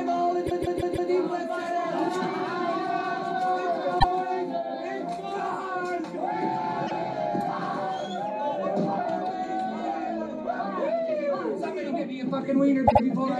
ball, and he lifts it. fucking wiener before I